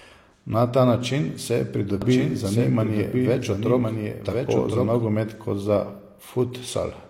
Na ta način se pridobi zanimanje več otrok tako za nogomet kot za futsal.